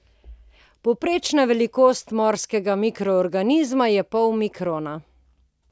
Povprečna velikost morskega mikroorganizma je pol mikrona.